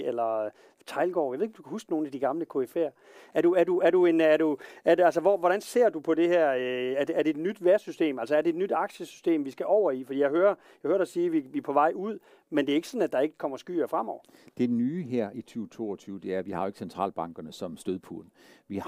eller Tejlgaard, jeg ved ikke, du kan huske nogle af de gamle KFR. Er du, er du, er du en, er du, er, altså, hvor, hvordan ser du på det her? Øh, er det, er det et nyt værtssystem? Altså, er det et nyt aktiesystem, vi skal over i? Fordi jeg hører, jeg hører dig sige, at vi, vi er på vej ud, men det er ikke sådan, at der ikke kommer skyer fremover. Det nye her i 2022, det er, at vi har jo ikke centralbankerne som stødpuden. Vi